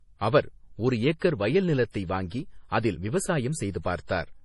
அவர் ஒரு ஏக்கர் வயல் நிலத்தை வாங்கி அதில் விவசாயம் செய்து பார்த்தார்.